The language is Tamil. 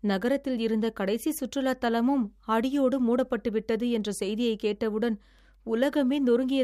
நகரத்தில் இருந்த கடைசி சுற்றுலாத் தலமும் அடியோடு மூடப்பட்டு விட்டது என்ற செய்தியைக் கேட்டவுடன் உலகமே நொறுங்கியது